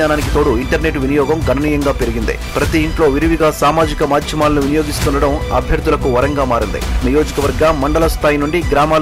పరిజ్ఞానానికి తోడు ఇంటర్నెట్ వినియోగం గణనీయంగా పెరిగింది ప్రతి ఇంట్లో విరివిగా సామాజిక మాధ్యమాలను వినియోగిస్తుండడం అభ్యర్థులకు వరంగా మారింది నియోజకవర్గ మండల స్థాయి నుండి గ్రామాల్లో